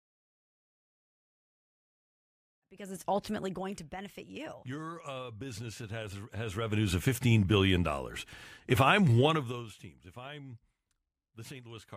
product and that you should be pouring into that because it's ultimately going to benefit you. You're a business that has has revenues of 15 billion dollars. If I'm one of those teams, if I'm the St. Louis